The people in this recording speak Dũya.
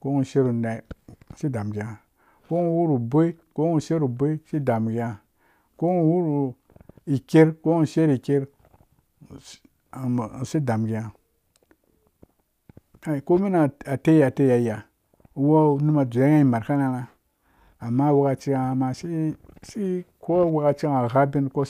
ko ngho shiwa nu nai isi damungee ngha ko ngho wuru boi ko ngho shiwa ru bai si damungee ngha ko ngha wuru iker ko shi wa ni ker si damungee ngha ko umen ataiya ataiya yah uwo unum a dzeye ngha imar ka rhãrhã amma wokaci ngha si asi ko wokaci ngha ngha ubin kosi